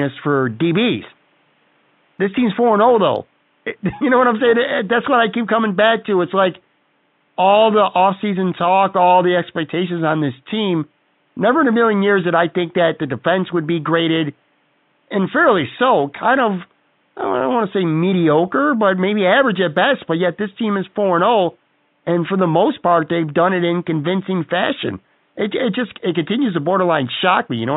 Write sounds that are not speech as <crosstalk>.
for DBs. This team's 4 0, though. <laughs> you know what I'm saying? that's what I keep coming back to. It's like all the offseason talk, all the expectations on this team. Never in a million years did I think that the defense would be graded, and fairly so, kind of, I don't want to say mediocre, but maybe average at best. But yet this team is 4 0. And for the most part, they've done it in convincing fashion. It, it just it continues to borderline shock me. You know